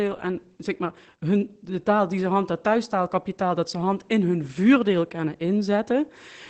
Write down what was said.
en zeg maar hun, de taal die ze hand, dat thuistaalkapitaal dat ze hand in hun vuurdeel kunnen inzetten.